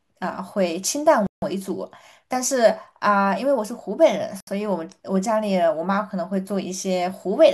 啊会清淡为主。但是啊，因为我是湖北人，所以我们我家里我妈可能会做一些湖北